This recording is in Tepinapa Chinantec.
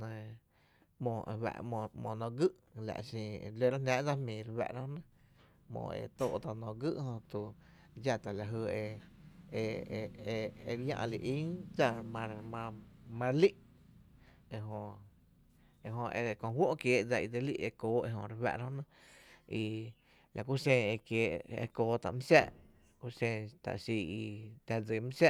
e fá’ta’ ‘mo nóoó gý’ la’ xin e lóra’ jnáá’ dsa jmíi re fáá’ra jö nɇ, ‘mo nóoó gý’ jö to dxá tá’ e nɇɇ e e e e e re llä’ li ín dsa ma re lí’ e jö, ejö ko juo’ kiee’ dsa i dse lí’ e kóó e jö re fáá’ra jönɇ, ejö laa ku xen e kóó ta´my xáá’, la ku xen e te dsí tá’ mý